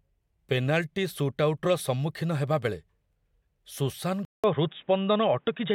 penalty ସୁଟ୍ଆଉଟର ସମ୍ମୁଖୀନ ହେବା ବେଳେ ସୁସାନଙ୍କର ହୃତ୍ସ୍ପନ୍ଦନ ଅଟକି